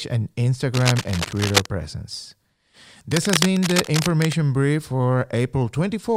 and Instagram and Twitter presence. This has been the information brief for April 24th